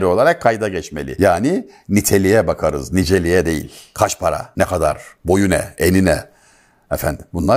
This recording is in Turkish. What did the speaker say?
olarak kayda geçmeli. Yani niteliğe bakarız, niceliğe değil. Kaç para, ne kadar, boyu ne, eni ne, Efendim bunlar